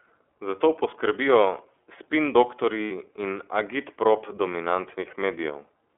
Za to poskrbijo spindoktorji in agitprop dominantnih medijev.